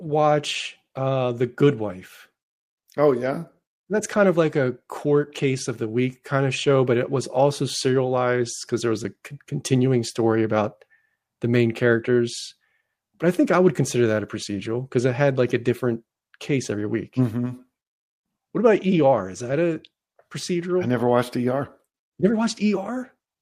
watch uh, The Good Wife. Oh yeah, that's kind of like a court case of the week kind of show, but it was also serialized because there was a c- continuing story about the main characters. But I think I would consider that a procedural because it had like a different case every week. Mm-hmm. What about ER? Is that a procedural? I never watched ER. You never watched ER?